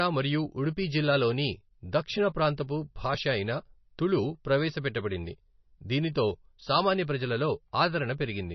మరియు ఉడిపి జిల్లాలలోని దక్షిణ ప్రాంతపు భాష అయిన తుళు ప్రవేశపెట్టబడింది, దీనితో సామాన్య ప్రజలలో ఆదరణ పెరిగింది.